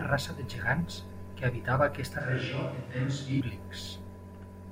raça de gegants que habitava aquesta regió en temps bíblics.